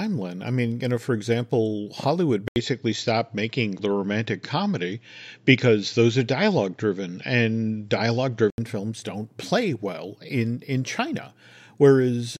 time, Len. I mean, you know, for example, Hollywood basically stopped making the romantic comedy because those are dialogue driven and dialogue driven films don't play well in in China. Whereas